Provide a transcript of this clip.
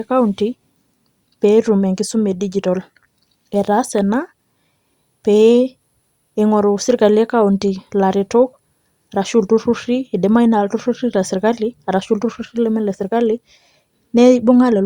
ekaunti, pee etum enkisuma e digital. Etaase ena pee eingoru sirkali ekaunti ilaretok arashu aa iltururi, idimayu naa iltururi le sirkali arashu iltururi leme lesirkali, neibunga lelo